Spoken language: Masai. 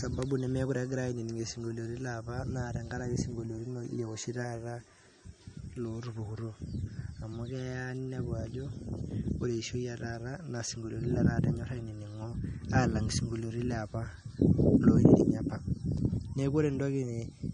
sababu nemekure egira ainining' isinkoliotin leapa naa tengaraki sinkoliotin le oshi taata lootupukutuo. Amu keaa ninepu ajo kore eishoi etaata naa sinkoliotin letaata enyorr ainining'o aalang' sinkoliotin leapa loinining'i apa. Neaku kore entoki